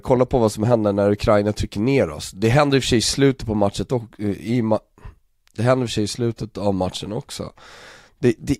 kolla på vad som händer när Ukraina trycker ner oss. Det händer i och för sig i slutet på matchet och, eh, i ma det händer i och för sig i slutet av matchen också. Det, det är